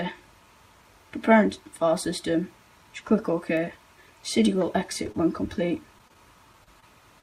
"Preparing parent file system just click OK Cydia will exit when complete